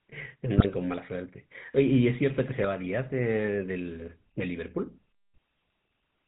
de- andan con mala suerte. Oye, ¿y es cierto que se va Díaz de, del, de Liverpool?